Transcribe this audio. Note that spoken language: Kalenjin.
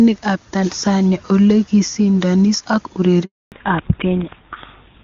ab Tanzania olekokisindon ak urerik ab Kenya